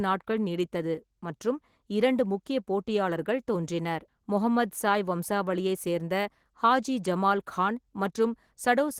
நாட்கள் நீடித்தது மற்றும் இரண்டு முக்கிய போட்டியாளர்கள் தோன்றினர்: முகமதுசாய் வம்சாவளியை சேர்ந்த ஹாஜி ஜமால் கான் மற்றும் சடோசாய்